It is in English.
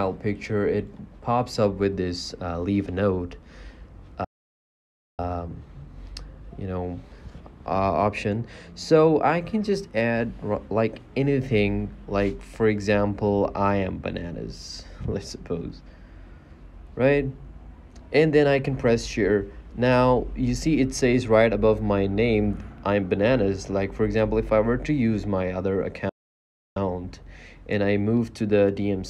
picture it pops up with this uh, leave a note um, you know uh, option so I can just add like anything like for example I am bananas let's suppose right and then I can press share now you see it says right above my name I'm bananas. Like for example, if I were to use my other account and I move to the DM